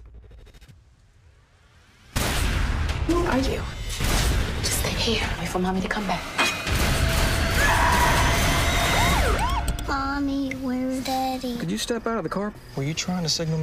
Who are you? Just stay here. Wait for mommy to come back. Mommy, where's daddy? Could you step out of the car? Were you trying to signal me